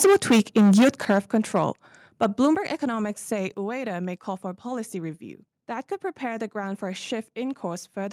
tweak in yield curve control, but Bloomberg economics say Ueda may call for a policy review. That could prepare the ground for a shift in course further